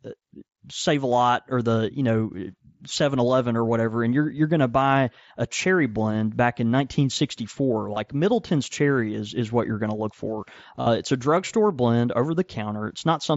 Save a Lot or the you know 7-Eleven or whatever, and you're you're going to buy a cherry blend back in 1964. Like Middleton's cherry is is what you're going to look for. Uh, it's a drugstore blend over the counter. It's not